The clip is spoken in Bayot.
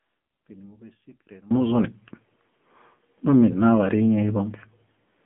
épinumuḃesukre, numuzuni. Miminna bariŋeḃongen,